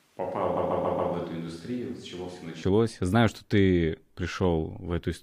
попал в эту индустрию, с чего все началось. Знаю, что ты пришел в эту